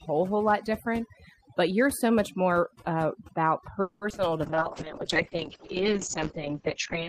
whole whole lot different but you're so much more uh, about personal development which i think is something that